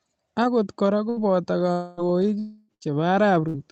Akot kora koboto kandoik chebo arap ruto